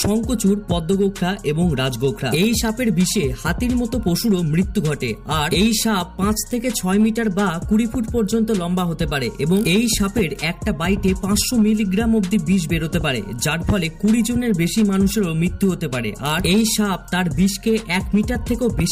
শঙ্কচুর পদ্মগোখরা এবং রাজগোখরা এই সাপের বিষে হাতির মতো পশুরও মৃত্যু ঘটে আর এই সাপ পাঁচ থেকে ছয় মিটার বা কুড়ি ফুট পর্যন্ত লম্বা হতে পারে এবং এই সাপের একটা বাইটে পাঁচশো মিলিগ্রাম অব্দি বিষ বেরোতে পারে যার ফলে কুড়ি জনের বেশি মানুষেরও মৃত্যু হতে পারে আর এই সাপ তার বিষকে এক মিটার থেকেও বেশি